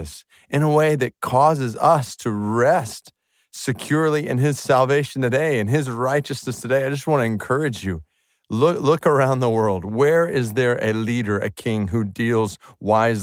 in a way that causes us to rest securely in his salvation today and his righteousness today. I just want to encourage you Look, look around the world. Where is there a leader, a king who deals wisely